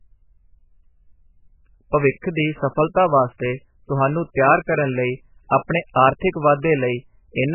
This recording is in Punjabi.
ਭਵਿੱਖ ਦੀ ਸਫਲਤਾ ਵਾਸਤੇ ਤੁਹਾਨੂੰ ਤਿਆਰ ਕਰਨ ਲਈ ਆਪਣੇ ਆਰਥਿਕ ਵਾਧੇ ਲਈ ਇਨ੍ਹਾਂ